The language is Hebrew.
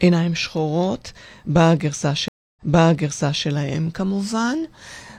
עיניים שחורות, בגרסה שלהם כמובן,